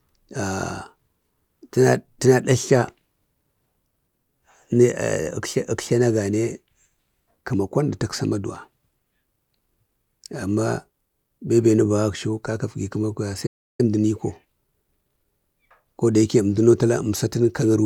Gali tana, təna ɗarlrla əjtlan agari kəma kwan də talcsa a maduwa aunma əmdən iko ko dayake ənid əno tala əmsatənən ka